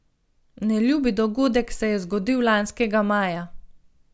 Neljubi dogodek se je zgodil lanskega maja.